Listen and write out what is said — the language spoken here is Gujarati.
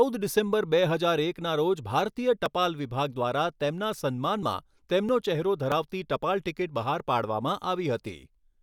ચૌદ ડિસેમ્બર, બે હજાર એકના રોજ ભારતીય ટપાલ વિભાગ દ્વારા તેમના સન્માનમાં તેમનો ચહેરો ધરાવતી ટપાલ ટિકિટ બહાર પાડવામાં આવી હતી.